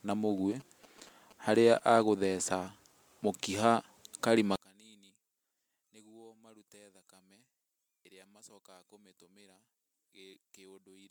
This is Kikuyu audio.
na mũguĩ harĩa agũtheca mũkiha karima kanini nĩguo marute thakame ĩrĩa macokaga kũmĩtũmĩra kĩũndũire-inĩ